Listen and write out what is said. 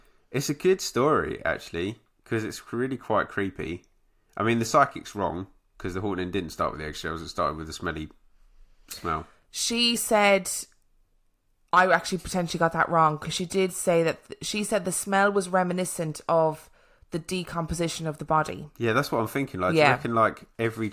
It's a good story actually because it's really quite creepy. I mean, the psychic's wrong because the haunting didn't start with the eggshells; it started with the smelly smell. She said, "I actually potentially got that wrong because she did say that th- she said the smell was reminiscent of." The decomposition of the body. Yeah, that's what I'm thinking. Like, yeah. do reckon like every